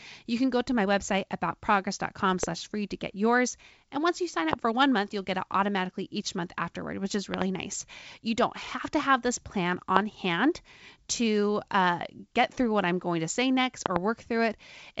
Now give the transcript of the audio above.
You can go to my website aboutprogress.com slash free to get yours. And once you sign up for one month, you'll get it automatically each month afterward, which is really nice. You don't have to have this plan on hand to uh, get through what I'm going to say next or work through it.